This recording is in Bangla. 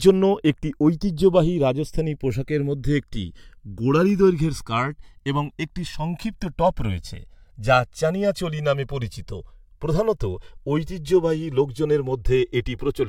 জন্য একটি ঐতিহ্যবাহী রাজস্থানি পোশাকের মধ্যে একটি, গোড়ালি দৈর্ঘ্যের স্কার্ট এবং একটি সংক্ষিপ্ত টপ রয়েছে, যা চানিয়া চোলি নামে পরিচিত। প্রধানত, ঐতিহ্যবাহী লোকজনের মধ্যে এটি প্রচলিত।